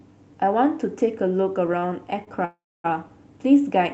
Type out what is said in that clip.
I want to have a look around Accra please guide